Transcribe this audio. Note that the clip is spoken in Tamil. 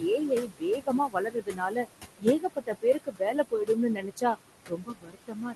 ஏஐ வேகமா வளர்றதுனால ஏகப்பட்ட பேருக்கு வேல போயிடும்னு நெனச்சா ரொம்ப வருத்தமா இருக்கு.